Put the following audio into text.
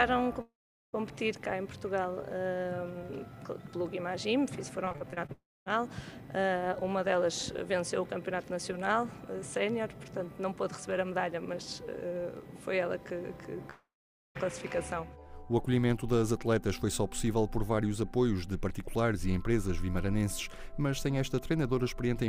chegaram, competir cá em Portugal ah, pelo pelo Guimagim, foram ao Campeonato Nacional. Uh, uma delas venceu o Campeonato Nacional uh, Sénior, portanto não pôde receber a medalha, mas uh, foi ela que, que, que classificação. O acolhimento das atletas foi só possível por vários apoios de particulares e empresas vimaranenses, mas sem esta treinadora experiente em